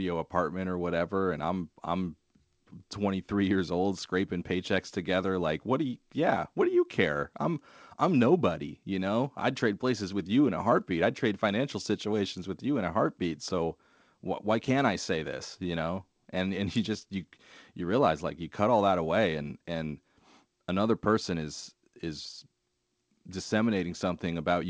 apartment or whatever, and I'm I'm 23 years old scraping paychecks together like what do you yeah what do you care i'm i'm nobody you know i'd trade places with you in a heartbeat i'd trade financial situations with you in a heartbeat so wh- why can't i say this you know and and you just you you realize like you cut all that away and and another person is is disseminating something about